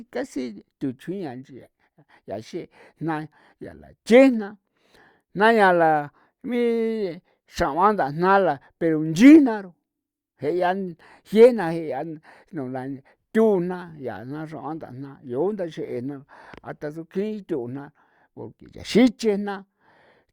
casi thuchjuin yaaxi jna yaa la che jna jna yaa la mi xa'uan ndajna la pero nchi jnaro je' ya jea jna la thuna ya xra'ua ndajna uu nda xe'ena hasta tsukjin thu'una por qué taxi chejna